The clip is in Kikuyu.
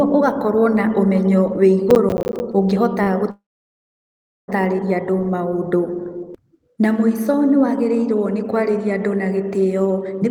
ũgakorwo na ũmenyo wĩ igũrũ, ũngĩhota gũtaarĩria andũ maũndũ. Na mũico nĩ waagĩrĩirwo nĩ kũarĩria andũ na gĩtĩo, nĩguo